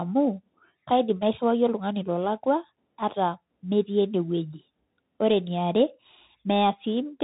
amuu kaidim ariwaki oltungani lolakwa ata metii enewueji nemeeya sii